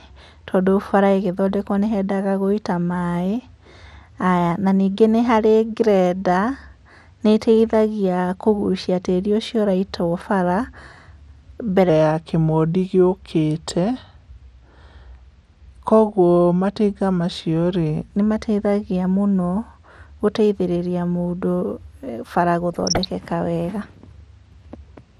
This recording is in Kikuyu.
tondũ bara ĩgĩthondekwo nĩ yendaga gũitwo maĩ, haya na ningĩ nĩ harĩ grender nĩ ĩteithagia kũgucia tĩri ũcio ũraitwo bara mbere ya kĩmondi gĩũkĩte. Koguo matinga macio rĩ nĩ mateithagia mũno gũteithĩrĩria mũndũ bara gũthondekeka wega.